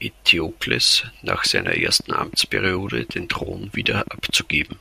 Eteokles nach seiner ersten Amtsperiode, den Thron wieder abzugeben.